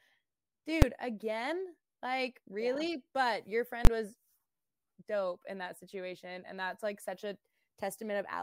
dude, again? Like, really? Yeah. But your friend was dope in that situation. And that's like such a testament of